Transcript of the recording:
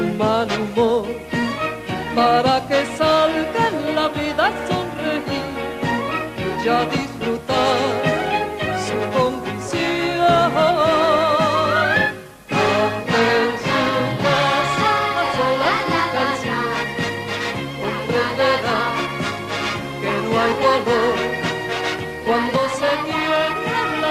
mal humor para que salga en la vida sonreír y ya disfrutar su condición. En su casa a sola su canción comprenderá que no hay dolor cuando se quiere.